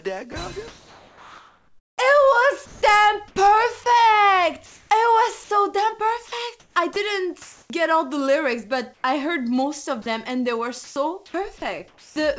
that girl just say? It was damn perfect! It was so damn perfect. I didn't get all the lyrics, but I heard most of them and they were so perfect. The